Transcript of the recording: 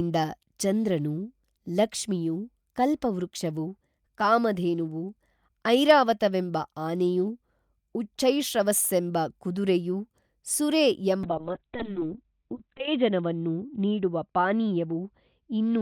ಚಂದ್ರನೂ, ಲಕ್ಷ್ಮಿಯೂ, ಕಲ್ಪವೃಕ್ಷವೂ, ಕಾಮಧೇನುವೂ, ಐರಾವತವೆಂಬ ಆನೆಯೂ, ಉಚ್ಛೈಶ್ರವಸ್ಸೆಂಬ ಕುದುರೆಯೂ, ಸುರೆ ಎಂಬ ಮತ್ತನ್ನೂ, ಉತ್ತೇಜನವನ್ನೂ, ನೀಡುವ ಪಾನೀಯವೂ, ಇನ್ನೂ